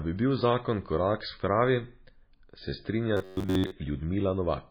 bi bil zakon korak k spravi, se strinja tudi Ljudmila Novak.